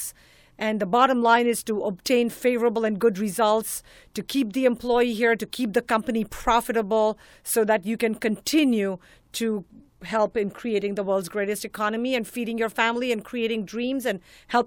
And the bottom line is to obtain favorable and good results, to keep the employee here, to keep the company profitable, so that you can continue to help in creating the world's greatest economy and feeding your family and creating dreams and helping